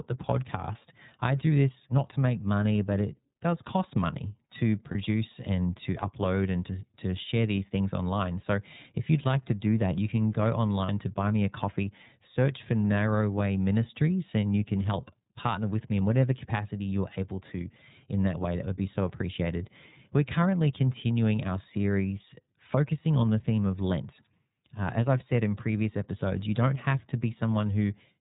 the podcast. I do this not to make money, but it does cost money to produce and to upload and to, to share these things online. So if you'd like to do that, you can go online to buy me a coffee, search for Narrow Way Ministries, and you can help partner with me in whatever capacity you're able to in that way. That would be so appreciated. We're currently continuing our series focusing on the theme of Lent. Uh, as I've said in previous episodes, you don't have to be someone who